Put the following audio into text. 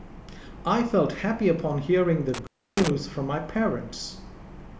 I felt happy upon hearing the news from my parents